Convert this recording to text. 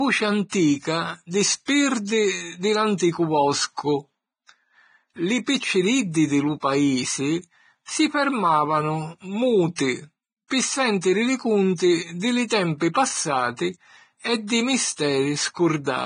vuci antica di spirdi di l’anticu voscu. Li picciriddi di lu paisi si fermàvanu muti pi sèntiri li cunti di li tempi passati e di misteri scurdati.